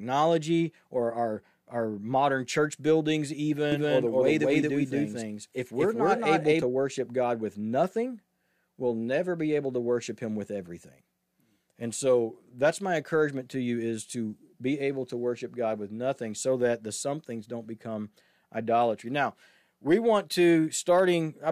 technology or our, our modern church buildings, even, or the way that we do things if we're not able to worship God with nothing, we'll never be able to worship Him with everything. And so that's my encouragement to you is to be able to worship God with nothing so that the somethings don't become idolatry. Now, we want to starting uh,